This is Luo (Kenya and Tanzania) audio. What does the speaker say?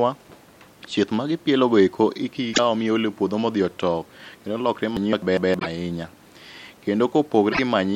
chieth magi pielogo eko kikawo miolo epuodho modhi otow, nyalo lokore manyiwa maber ahinya. Kendo kopogore gi manyiwa,